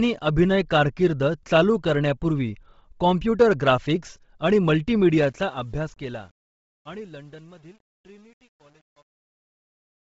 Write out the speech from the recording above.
अभिनय कारकीर्द चालू करण्यापूर्वी कॉम्प्युटर ग्राफिक्स आणि मल्टिमिडियाचा अभ्यास केला आणि लंडनमधील ट्रिनिटी कॉलेज ऑफ म्युझिकमध्ये